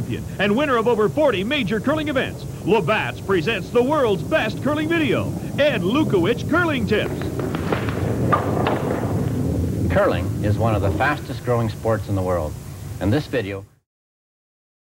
champion and winner of over 40 major curling events, Labatt's presents the world's best curling video, Ed Lukowich Curling Tips. Curling is one of the fastest growing sports in the world. And this video is the most complete